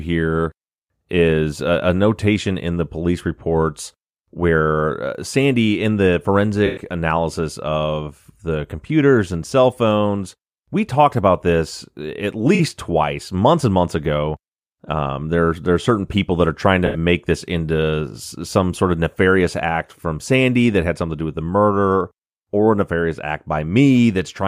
here is a, a notation in the police reports where uh, Sandy, in the forensic analysis of the computers and cell phones, we talked about this at least twice, months and months ago. Um, there, there are certain people that are trying to make this into some sort of nefarious act from Sandy that had something to do with the murder, or a nefarious act by me that's trying